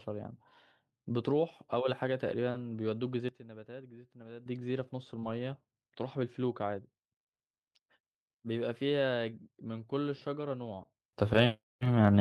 يعني بتروح اول حاجه تقريبا بيودوك جزيره النباتات جزيره النباتات دي جزيره في نص الميه تروح بالفلوك عادي بيبقى فيها من كل شجره نوع انت فاهم يعني